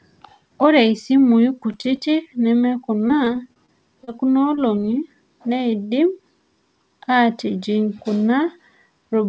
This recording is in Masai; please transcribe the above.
Ore simui kutitik neme kuna ekunoolong'I, neidim atijinh' kuna